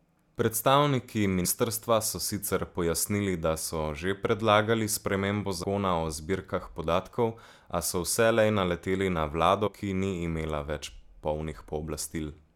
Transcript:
Predstavniki ministrstva so sicer pojasnili, da so že predlagali spremembo zakona o zbirkah podatkov, a so vselej naleteli na vlado, ki ni imela več polnih pooblastil.